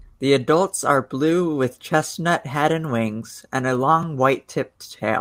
The adults are blue with chestnut head and wings, and a long white-tipped tail.